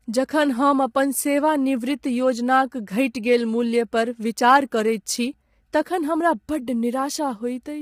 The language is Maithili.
जखन हम अपन सेवानिवृत्ति योजनाक घटि गेल मूल्य पर विचार करैत छी तखन हमरा बड्ड निराशा होइत